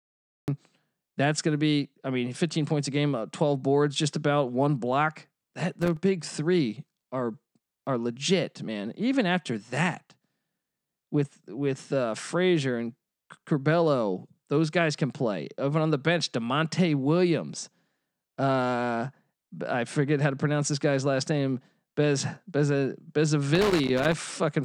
that's going to be, I mean, 15 points a game, uh, 12 boards, just about one block. That the big three are are legit, man. Even after that, with with uh, Frazier and Curbelo, those guys can play. Over on the bench, Da'Monte Williams. Uh, I forget how to pronounce this guy's last name. Bez Bez Bezavilli. I fucking